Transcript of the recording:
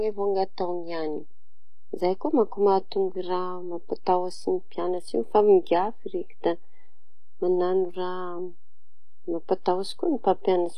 avao ny ataony any; zay koa mantsy mahatonga raha mampatahotsy mpianatsy io fa migafy reky da mañano raha mampataotsy koa mpampinatsy